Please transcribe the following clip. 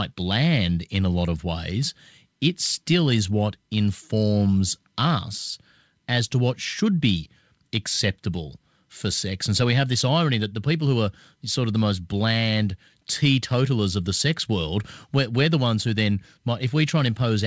bland in a lot of ways, it still is what informs us as to what should be acceptable for sex. And so we have this irony that the people who are sort of the most bland teetotalers of the sex world, we're, we're the ones who then might, if we try and impose